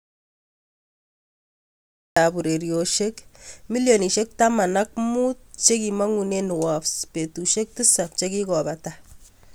ab uroisiek milionisiek taman ak mut che kimagune Wolves betusiek tisap chikikopata.